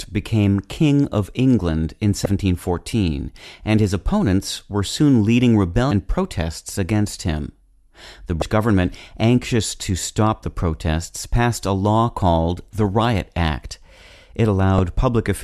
became King of England in 1714, and his opponents were soon leading rebellions and protests against him. The British government, anxious to stop the protests, passed a law called the Riot Act. It allowed public